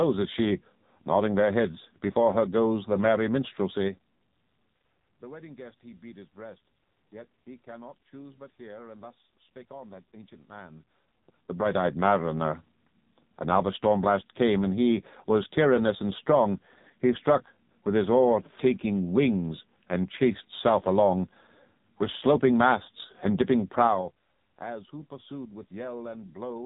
rose is she, nodding their heads, before her goes the merry minstrelsy. The wedding guest he beat his breast, yet he cannot choose but hear, and thus spake on that ancient man, the bright eyed mariner. And now the storm blast came, and he was tyrannous and strong. He struck with his oar, taking wings, and chased south along, with sloping masts and dipping prow, as who pursued with yell and blow